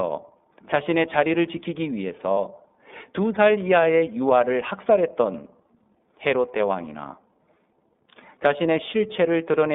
위해서, 자신의 자리를 지키기 위해서 두 살 이하의 유아를 학살했던 헤롯 대왕이나 자신의 실체를 드러내는